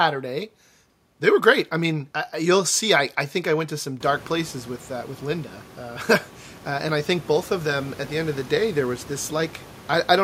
Saturday. They were great. I mean, I, you'll see. I, I think I went to some dark places with uh, with Linda, uh, uh, and I think both of them. At the end of the day, there was this like I, I don't